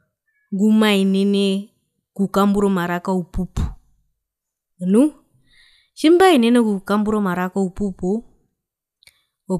ngumaenene okukambura omaraka oupupu nu tjimbaenene okukambura omaraka oupupu opoo